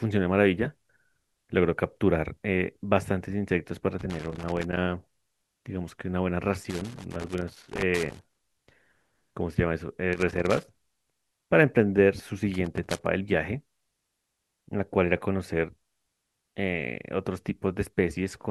funcionó de maravilla. Logró capturar eh, bastantes insectos para tener una buena, digamos que una buena ración, unas buenas, eh, ¿cómo se llama eso? Eh, reservas para emprender su siguiente etapa del viaje, en la cual era conocer eh, otros tipos de especies con